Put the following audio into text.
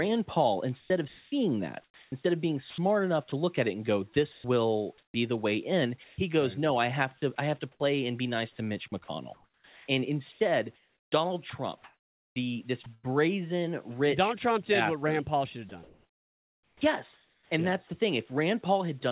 Rand Paul, instead of seeing that, instead of being smart enough to look at it and go, "This will be the way in," he goes, "No, I have to. I have to play and be nice to Mitch McConnell." And instead, Donald Trump, the this brazen rich Donald Trump did bastard, what Rand Paul should have done. Yes. And yeah. that's the thing. If Rand Paul had done